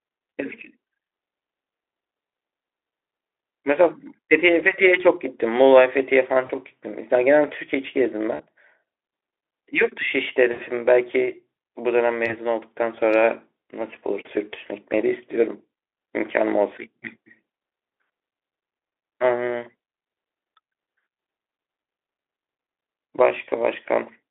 eski. Mesela Fethiye, Fethiye'ye çok gittim. Muğla, Fethiye falan çok gittim. İşte genel Türkiye içi gezdim ben. Yurt dışı işte hedefim belki bu dönem mezun olduktan sonra nasip olursa yurt dışına gitmeyi de istiyorum. İmkanım olsa. Aa, Başka başka.